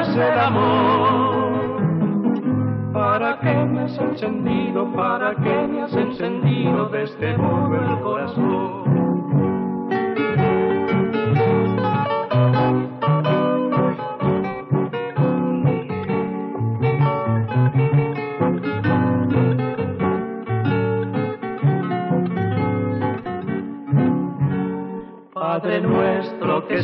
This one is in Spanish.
es el amor ¿Para qué me has encendido? ¿Para qué me has encendido de este el corazón? Padre nuestro que